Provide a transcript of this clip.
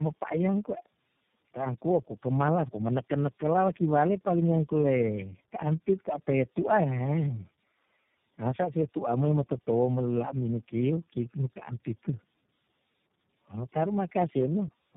mepa ayang kwa ta angkuo kuke malas kome neken- nekela weki wale palingan kule ka ampit ka apa e tua eh hasa se tua moi mo tetou melela minikiw kiknu ka ampitu, hoh tarimakase no